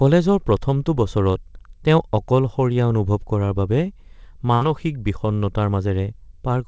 কলেজৰ প্ৰথমটো বছৰত তেওঁ অকলশৰীয়া অনুভৱ কৰাৰ বাবে মানসিক বিষণ্ণতাৰ মাজেৰে পাৰ